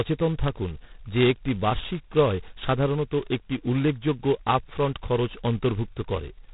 সচেতন থাকুন যে একটি বার্ষিক ক্রয় সাধারণত একটি উল্লেখযোগ্য আপফ্রন্ট খরচ অন্তর্ভুক্ত করে।